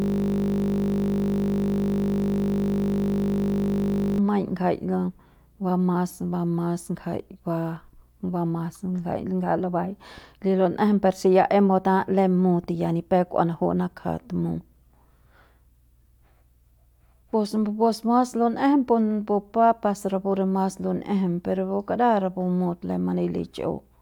maiñ ngjai ba mas ba mas ngjai ba ba mas ngjai ngjai de lo lum'ejem per si ya em bata lem mut ya ni pep kua manaju'u nakjat mut pus pus mas lun'ejem pun pu papas rapu re mas lun'ejem per rapu kara rapu mut lem mani lich'u.